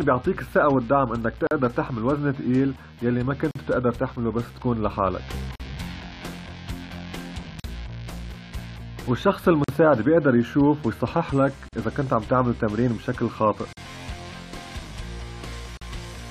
بيعطيك الثقة والدعم انك تقدر تحمل وزن تقيل يلي ما كنت تقدر تحمله بس تكون لحالك والشخص المساعد بيقدر يشوف ويصحح لك إذا كنت عم تعمل تمرين بشكل خاطئ